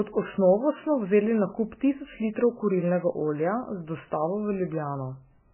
Kot osnovo smo vzeli nakup tisoč litrov kurilnega olja z dostavo v Ljubljano.